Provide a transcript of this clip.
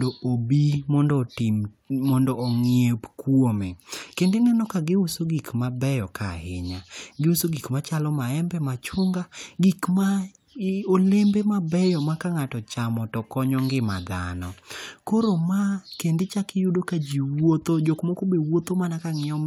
obi mondo onyiep kuome. Kendo ineno ka giuso gik mabeyo kae ahinya. Giuso gik machalo maembe machunga gik ma olembe mabeyo ma ka ng'ato ochamo to koyo ngima dhano. Koro ma kendo ichako iyudo ka ji wuotho, jok moko be wuotho mana kang'iyo